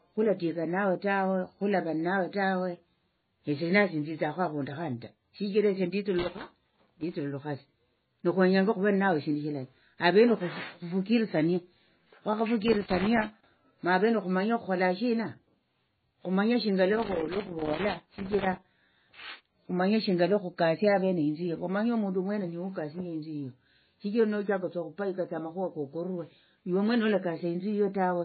Khulatika ninawe tawe khulava nawe tawe esie nasi enthithakhu avundu khandi ta shichira esie nditsire lukha nditsire lukhasi nikhwenyanga khuve nawe eshindu shilala avene khufuchirisiane khwakhafuchirisiana mavene khumanye khukhola shina khumanye shinga lukhuvola shichira khumanye shinga lukhukasia avene inthu yefu omanye omundu omwene niwe ukasinjia inthu yiyo shichira nochaka okhupayukatsa amakhuwa kokurwe yiwe omwene nolakasia inthu yiyo tawe